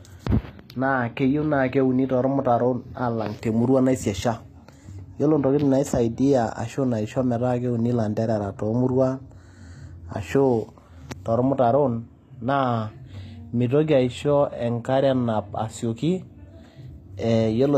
naa keyieu naa keuni too lmutaron alang te murua naisiasha. Yiolo ntokitin naisaidia ashu naisho metaa keuni ilanterera too muruan ashu too ilmutaron naa mitoki aisho enkare asioki. Yiolo